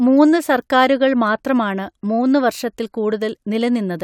മൂന്ന് സർക്കാരുകൾ മാത്രമാണ് മൂന്ന് വർഷത്തിൽ കൂടുതൽ നിലനിന്നത്.